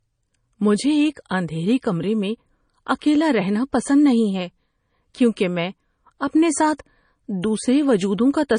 مجھے ایک اندھیرے کمرے میں اکیلا رہنا پسند نہیں ہے کیونکہ میں اپنے ساتھ دوسرے وجودوں کا